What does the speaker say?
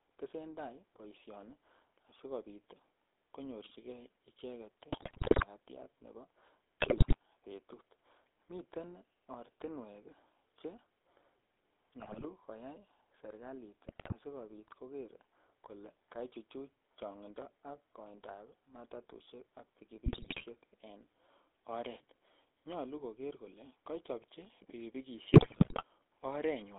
tesentai boisioni asikobit ko nyorchigei icheget makatiat nebo kila betut miten ortinwek Che nyolu koyai serkalit asikobit koger kole kaichuch changindo ak kaindo ab matatusiek ak pikipikisiek en oret nyolu kogeer kole kochobchi pikipikisiek orenywan